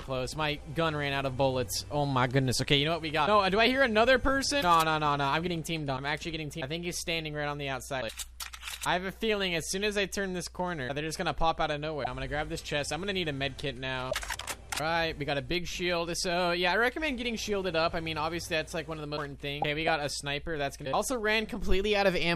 close. My gun ran out of bullets. Oh my goodness. Okay, you know what we got? No, do I hear another person? No, no, no, no. I'm getting teamed on. I'm actually getting teamed. I think he's standing right on the outside. I have a feeling as soon as I turn this corner, they're just gonna pop out of nowhere. I'm gonna grab this chest. I'm gonna need a med kit now. Alright, we got a big shield. So, yeah, I recommend getting shielded up. I mean, obviously, that's, like, one of the most important things. Okay, we got a sniper. That's gonna... Also ran completely out of ammo